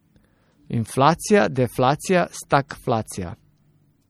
Inflacija, deflacija, stagflacija?